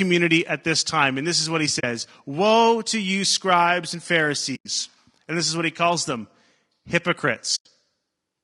community at this time. And this is what he says Woe to you, scribes and Pharisees. And this is what he calls them hypocrites.